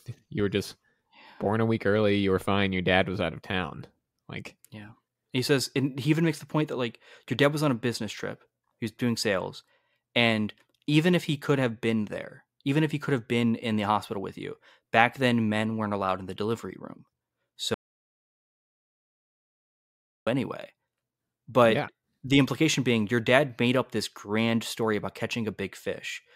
You were just born a week early. You were fine. Your dad was out of town. Like, yeah." He says, and he even makes the point that like your dad was on a business trip. He was doing sales, and even if he could have been there, even if he could have been in the hospital with you, back then men weren't allowed in the delivery room, so anyway. But yeah the implication being your dad made up this grand story about catching a big fish